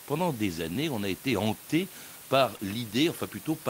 pendant des années, on a été hanté par l'idée, enfin plutôt